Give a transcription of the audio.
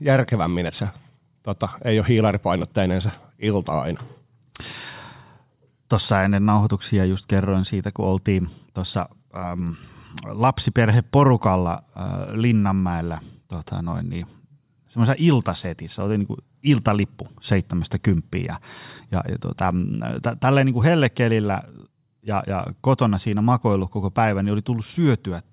järkevämmin, että se tota, ei ole hiilaripainotteinen se ilta aina. Tuossa ennen nauhoituksia just kerroin siitä, kun oltiin tuossa ähm, lapsiperheporukalla äh, Linnanmäellä tota noin, niin, semmoisessa iltasetissä. Oltiin niin iltalippu seitsemästä kymppiä. Ja, ja tota, tä, tälleen niin kuin hellekelillä ja, ja kotona siinä makoillut koko päivän, niin oli tullut syötyä